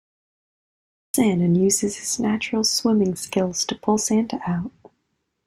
in and uses his natural swimming skills to pull Santa out.